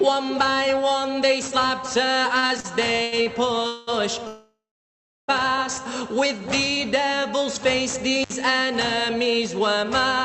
One by one they slapped her as they pushed past with the devil face these enemies were massed.